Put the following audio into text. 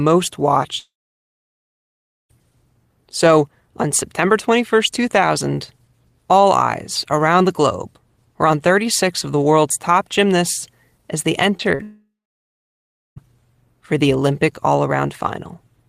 most watched So, on September 21st, 2000, all eyes around the globe were on 36 of the world's top gymnasts as they entered for the Olympic all around final.